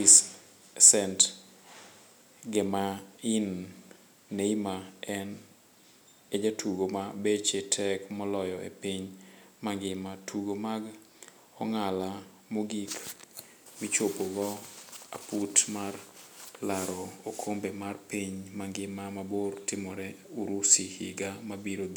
St-Germain Neymar en e jatugo ma beche tek moloyo e piny mangima. Tugo mag ong'ala mogik michopo go aput mar laro okombe mar piny mangima mabiro timore Urusi higa mabiro